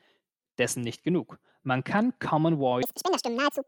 Dessen nicht genug: Man kann Common Voice Spenderstimmen nahezu